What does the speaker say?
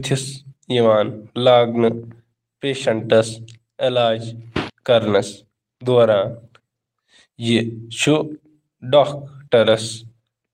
bacteria, ہیکن ٲسِتھ، یمہٕ سٕتۍ یہٕ تُہندِس ٲسس تہٕ نَسس تام واتنہٕ